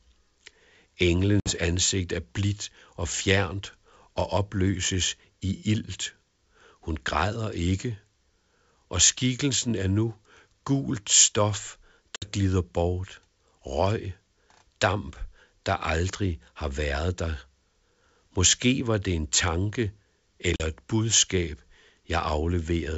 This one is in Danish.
Englens ansigt er blidt og fjernt og opløses i ilt. Hun græder ikke, og skikkelsen er nu gult stof, glider bort, røg, damp, der aldrig har været der. Måske var det en tanke eller et budskab, jeg afleverede